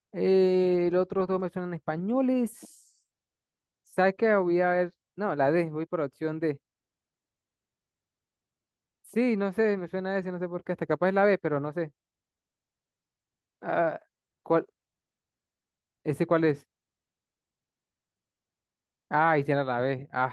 Eh, los otros dos me suenan españoles. ¿Sabes qué? Voy a ver. No, la D, voy por la opción D. Sí, no sé, me suena a ese, no sé por qué. Hasta capaz es la B, pero no sé. Ah, ¿cuál? ¿Ese cuál es? Ah, hicieron la B. Ah,